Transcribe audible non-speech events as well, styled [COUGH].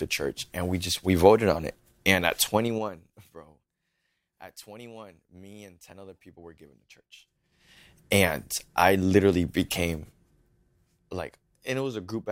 the church? And we just we voted on it. And at 21, [LAUGHS] bro, at 21, me and 10 other people were given the church. And I literally became like and it was a group